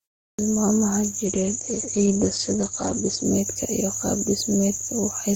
Tilmaamaha jireed ee ciidda, sida qaab-dhismeedka iyo qaab-dhismeedka, waxay